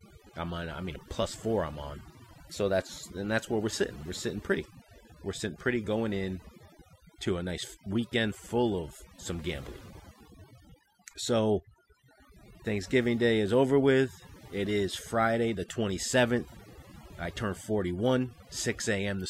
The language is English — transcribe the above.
I'm on, I mean, a plus four I'm on. So that's, and that's where we're sitting. We're sitting pretty we're sent pretty going in to a nice weekend full of some gambling. So Thanksgiving Day is over with. It is Friday the 27th. I turned 41, 6 a.m. this